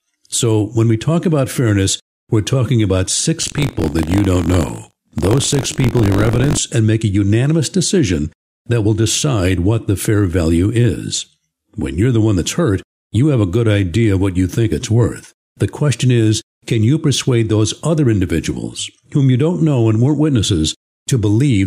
So when we talk about fairness, we're talking about six people that you don't know. Those six people hear evidence and make a unanimous decision that will decide what the fair value is. When you're the one that's hurt, you have a good idea what you think it's worth. The question is, can you persuade those other individuals, whom you don't know and weren't witnesses, to believe